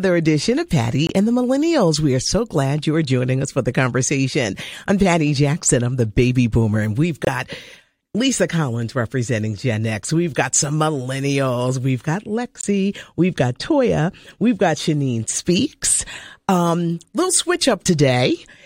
edition of Patty and the Millennials. We are so glad you are joining us for the conversation. I'm Patty Jackson. I'm the baby boomer and we've got Lisa Collins representing Gen X. We've got some millennials. We've got Lexi. We've got Toya. We've got Shanine Speaks. Um, little switch up today